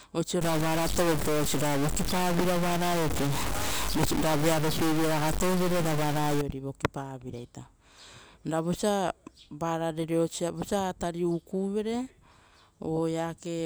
oisora vara tovope oisora vokipavira vara aiope-ra vearopievira vara aiope, ra vearopieraraga touvere ra varaita aiori ita vokipaviraita, ra vosa vara rereosia, vosa atari ukuvere keoriuvere o eake